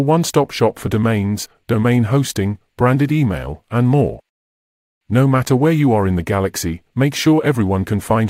one-stop shop for domains, domain hosting, branded email, and more. No matter where you are in the galaxy, make sure everyone can find